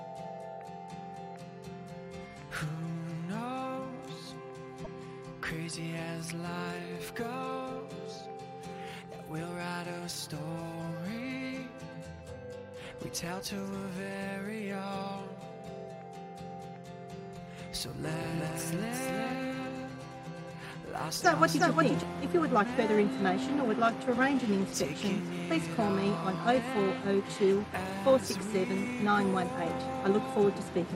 Who knows, crazy as life goes, that we'll write a story we tell to a very own. So let's live. So, what did you think? If you would like further information or would like to arrange an inspection, please call me on 0402 467 918. I look forward to speaking